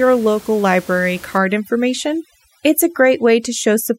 your local library card information? It's a great way to show